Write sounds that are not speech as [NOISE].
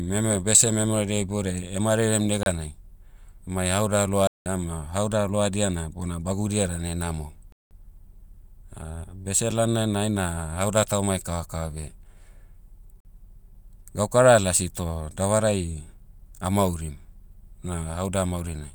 meme- bese memerodia iboudiai [HESITATION] marerem neganai, emai haoda load- ama- haoda loadia na bona bagudia dan enamom. [HESITATION] bese lalnai na aina haoda taumai kavakava beh, gaukara lasi toh davarai, a'maurim. Na haoda maurinai.